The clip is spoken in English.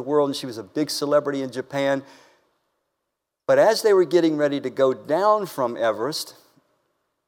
world, and she was a big celebrity in Japan. But as they were getting ready to go down from Everest,